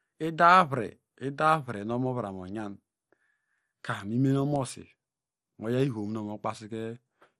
ida vire, ida avire nu omovram oyan ka mi mene omomosi oya ivom now okpasike